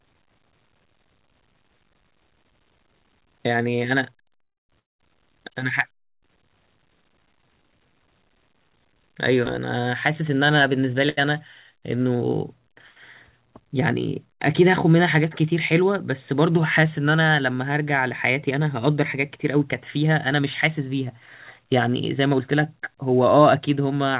يعني انا انا ح... ايوه انا حاسس ان انا بالنسبة لي انا انه يعني اكيد هاخد منها حاجات كتير حلوة بس برضو حاسس ان انا لما هرجع لحياتي انا هقدر حاجات كتير قوي كانت فيها انا مش حاسس بيها يعني زي ما قلت لك هو اه اكيد هم